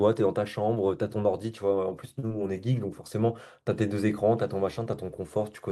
toi, t'es dans ta chambre, euh, t'as ton ordi, tu vois. En plus, nous, on est geeks, donc forcément, t'as tes deux écrans, t'as ton machin, t'as ton confort, tu